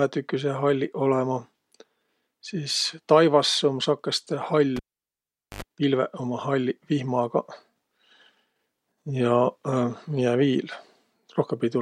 tüküseq halliq olõma. Sis taivas um sakõstõ hall. Pilveq ummaq halliq vihmagaq. Jaq miä viil? Rohkõmb ei